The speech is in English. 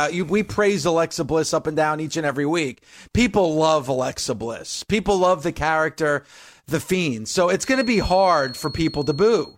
you, we praise Alexa Bliss up and down each and every week. People love Alexa Bliss. People love the character, the Fiend. So it's going to be hard for people to boo